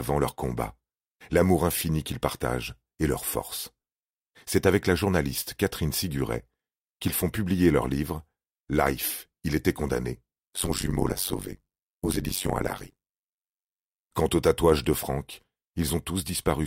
avant leur combat, l'amour infini qu'ils partagent et leur force. C'est avec la journaliste Catherine Siguret qu'ils font publier leur livre Life, il était condamné, son jumeau l'a sauvé, aux éditions Alary. Quant aux tatouages de Franck, ils ont tous disparu